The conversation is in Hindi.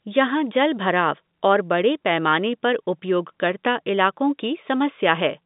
यहाँ जलभराव और बड़े पैमाने पर उपयोगकर्ता इलाक़ों की समस्या है।